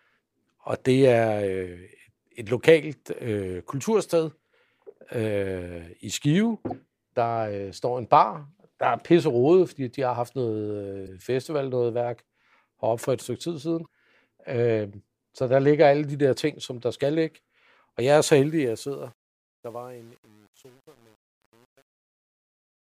og det er øh, et lokalt øh, kultursted øh, i Skive. Der øh, står en bar. Der er pisse rode, fordi de har haft noget øh, festival, noget værk heroppe for et stykke tid siden. Øh, så der ligger alle de der ting, som der skal ligge. Og jeg er så heldig, at jeg sidder. Der var en, en sofa med en ledig plads, så der sidder